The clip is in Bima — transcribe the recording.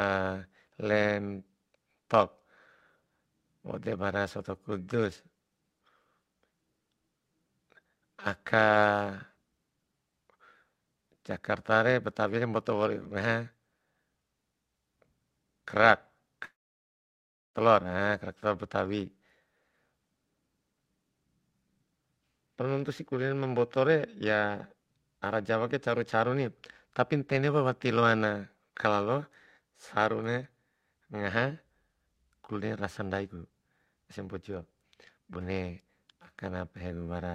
lentok, wau ede wara soto kudus, aka jakarta re betawi re waur mboto iuk ngaha, kerak telur, ha, kerak telur betawi. Pala nuntusi kuliner ma mbotore ya ara jawa ke caru caruni, tapi ntenepa wati loana kalalo caruna ngaha kuliner rasa ndaiku, ese mbojo, bune akana pehen wara